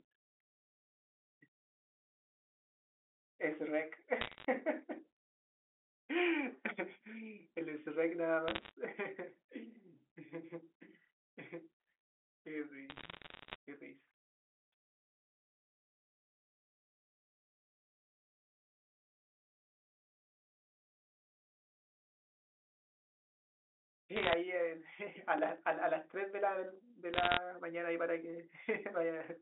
es rec. El es rec nada más. Qué ri- qué risa. Eh, ahí en- a, las a, a las 3 de la, de la mañana ahí para que vaya.